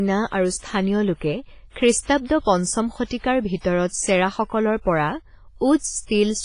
চীনা আৰু স্থানীয় লোকে খ্ৰীষ্টাব্দ পঞ্চম শতিকাৰ ভিতৰত চেৰাসকলৰ পৰা ৱুটজ ষ্টীল